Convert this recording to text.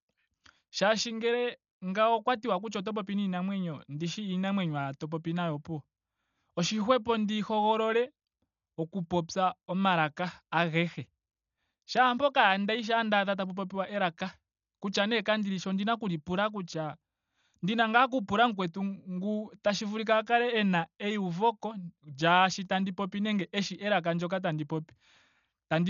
shaashi ngawo ngele okwa tiwa oto popi niinamwenyo ndishi iinamwenyo ashike to popi nayo opuwo. Oshihwepo ndi hogolole oku popya omalaka agehe. Shaampoka ashike ndayi shampa ndaadha tapu popiwa elaka kutya nee kandilishi ondina oku li pula kutya. ndina ngaa oku pula mukwetu ngu tashi vulika a kale ena euveko lyaashi tandi popi nenge eshi elaka ndyoka tandi popi. Tandi